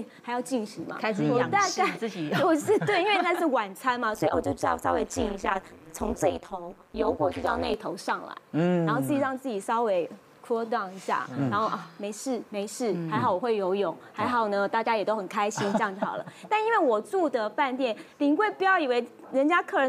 还要进行嘛，开始养气，自己 我是对，因为那是晚餐嘛，所以我就道稍微静一下，从这一头游过去到那一头上来，嗯，然后自己让自己稍微 cool down 一下，然后没事没事，还好我会游泳，还好呢，大家也都很开心，这样就好了。但因为我住的饭店，林贵不要以为。人家客人